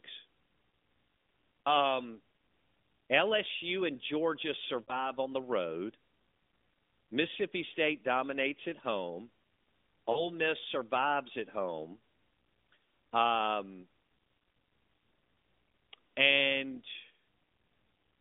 weeks. Um, LSU and Georgia survive on the road. Mississippi State dominates at home. Ole Miss survives at home. Um, and